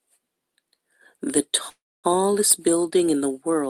The tallest building in the world